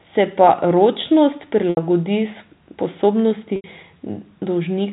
Se pa ročnost prilagodi sposobnosti dolžnika,